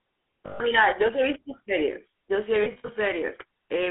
mira, yo sí he visto series, yo sí he visto series. He